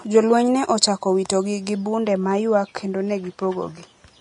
jolweny ne ochako witogi gi bunde ma ywak kendo ne gipogo gi.